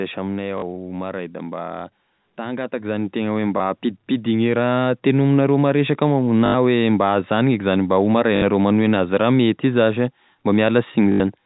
za sh amignay ao maray da mba ta hangatiko zany itegna hoe ampidimpidigny e raha tegnominareo maresaky amignao na hoe mba hazagnony eky zany mba ho maray agnareo magnohy anazy, raha mety i zash mba miala signy zany.